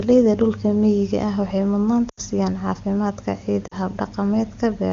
Beeralayda dhulka miyiga ah waxay mudnaanta siiyaan caafimaadka ciidda hab-dhaqameedka